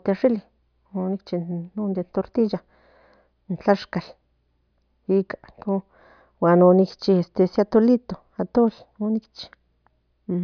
onimotexili onic chi non den tortilla in tlaxcatl ica icon huan onic chi se atolito atol onic chi